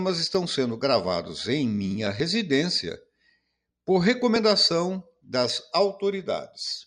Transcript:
estão sendo gravados em minha residência por recomendação das autoridades.